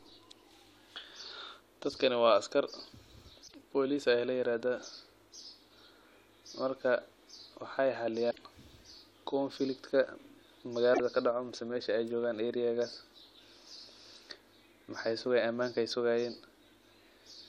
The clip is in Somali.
Dadkani wa askar police aya layirahda marka wexey xaliyan conflict kadaca wexey sugayin amanka